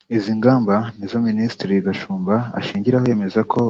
Izi ngamba nizo Minisitiri Gashumba ashingiraho yemeza ko